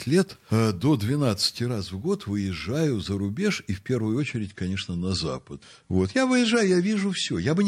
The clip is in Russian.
лет э, до 12 раз в год выезжаю за рубеж и в первую очередь, конечно, на Запад. Вот. Я выезжаю, я вижу все. Я бы не